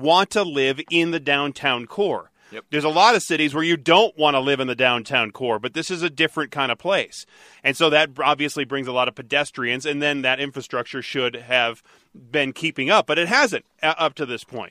want to live in the downtown core. Yep. There's a lot of cities where you don't want to live in the downtown core, but this is a different kind of place. And so that obviously brings a lot of pedestrians, and then that infrastructure should have been keeping up, but it hasn't uh, up to this point.